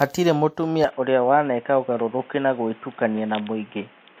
Hatirĩ mutumia ũrĩa waneka ũgarũrũku na gũĩtukania na mũingĩ.